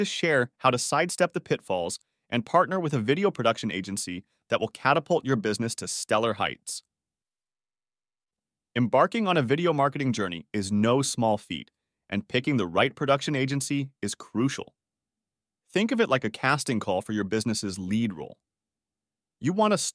to share how to sidestep the pitfalls and partner with a video production agency that will catapult your business to stellar heights. Embarking on a video marketing journey is no small feat, and picking the right production agency is crucial. Think of it like a casting call for your business's lead role. You want a